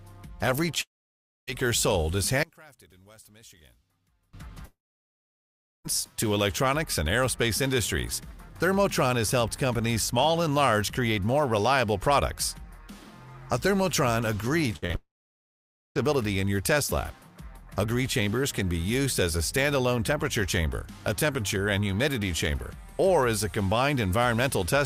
Every shaker sold is handcrafted in West Michigan. defense to electronics and aerospace industries, Thermotron has helped companies small and large create more reliable products. A Thermotron Agree chamber flexibility in your test lab Agree chambers can be used as a standalone temperature chamber, a temperature and humidity chamber, or as a combined environmental test